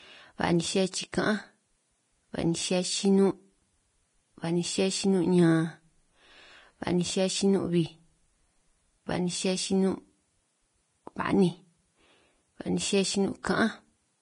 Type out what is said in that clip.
ba'ninj xihia chika'anj, ba'ninj xihia chinun', ba'ninj xihia chinun' ñan, ba'ninj xihia chinun' bij, ba'ninj xihia chinun' ba'ninj, ba'ninj xihia chinun' ka'anj,